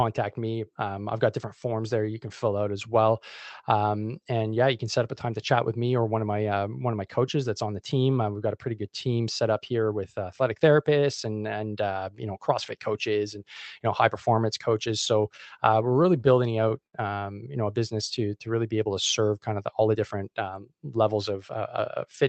contact me. Um, I've got different forms there you can fill out as well. Um, and yeah, you can set up a time to chat with me or one of my uh, one of my coaches that's on the team. Uh, we've got a pretty good team set up here with uh, athletic therapists and and uh, you know CrossFit coaches and you know high performance coaches. So uh, we're really building out um, you know a business to to really be able to serve kind of the, all the different um, levels of fitness